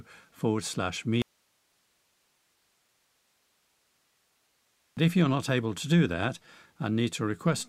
forward slash media. But if you're not able to do that and need to request